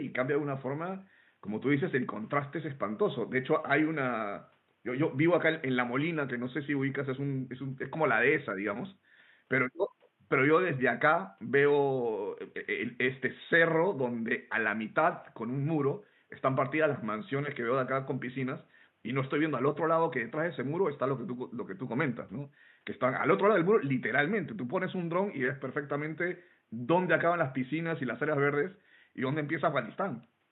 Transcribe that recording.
y cambia de una forma como tú dices, el contraste es espantoso. De hecho, hay una... Yo, yo vivo acá en, en La Molina, que no sé si ubicas, es un, es un- es como la dehesa, digamos. Pero yo, pero yo desde acá veo el- el- este cerro donde a la mitad, con un muro, están partidas las mansiones que veo de acá con piscinas. Y no estoy viendo al otro lado que detrás de ese muro está lo que tú, co- lo que tú comentas, ¿no? Que están al otro lado del muro, literalmente. Tú pones un dron y ves perfectamente dónde acaban las piscinas y las áreas verdes y dónde empieza Afganistán,